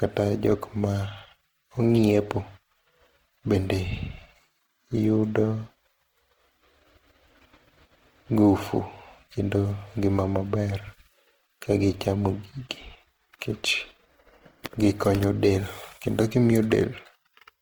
kata jokma onyiepo bende yudo ngufu kendo ngima maber ka gichamo gigi nikech gikonyo del kendo gimiyo del